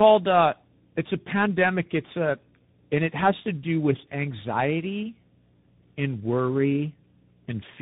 called, uh, it's a pandemic. It's a, and it has to do with anxiety and worry and